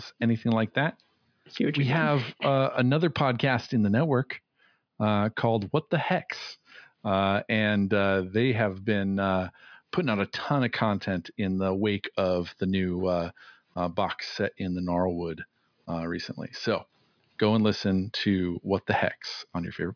anything like that See what we have uh, another podcast in the network uh, called What the Hex, uh, and uh, they have been uh, putting out a ton of content in the wake of the new uh, box set in the Gnarlwood recently. So go and listen to What the Hex on your favorite